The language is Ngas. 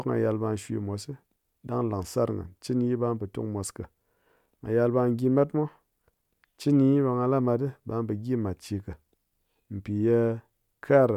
ngha yal ɓe ngha shwe mos si ɗang langsar nghan, chigyi ɓe nghan po tung mos ka. Ngha yal ɓa gyi mat mwa, chigyi ɓa ngha la mat ɗi ɓa ngha po gyi mat che ka pi ye kar ɗa,